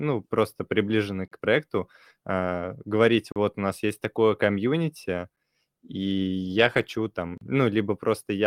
ну, просто приближенный к проекту, э, говорить, вот у нас есть такое комьюнити, и я хочу там, ну, либо просто я